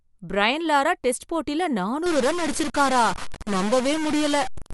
Brain Lara test போட்டில நானூறு run அடிச்சிருக்காரா, நம்பவே முடியல!